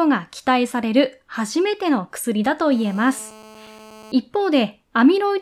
が期待される初めての薬だと言えます。一方で、アミロイ